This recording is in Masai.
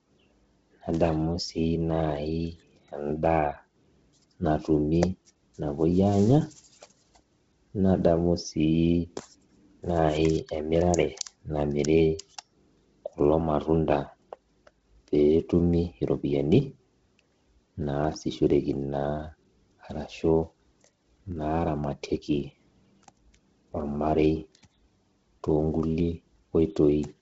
nadamu si nai endaa natumi napuoi anya, nadamu si nai emirare namiri kulo matunda petumi iropiyiani, naasishoreki naa arashu naramatieki ormarei tonkulie oitoi.